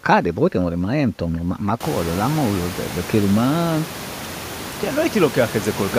דיברו איתי, אמרו לי, מה עם תומר, מה, מה קורה לו, למה הוא לא זה, וכאילו מה... כן, לא הייתי לוקח את זה כל כך